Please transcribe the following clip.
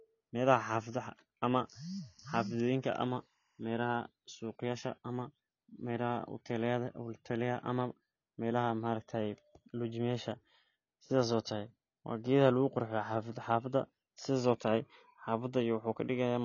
in ilkaha laga yaaba inaay tahay meel badiyaha meelaha abaraha habkan wuxuu ku